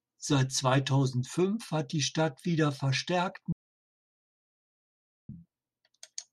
Seit zweitausendfünf hat die Stadt wieder verstärkt kämpfen.